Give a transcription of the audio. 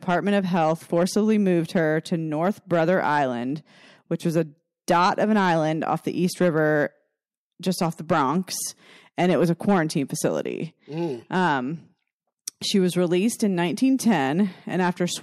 Department of Health forcibly moved her to North Brother Island, which was a dot of an island off the East River, just off the Bronx, and it was a quarantine facility. Mm. Um, she was released in 1910, and after